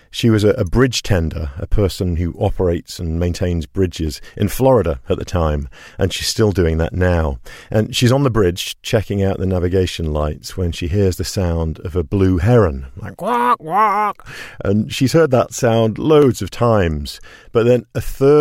She was a, a bridge tender, a person who operates and maintains bridges in Florida at the time, and she's still doing that now. And she's on the bridge checking out the navigation lights when she hears the sound of a blue heron, like quack quack. And she's heard that sound loads of times. But then a third